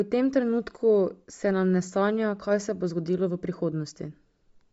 tem trenutku se nam ne sanja, kaj se bo zgodilo v prihodnosti.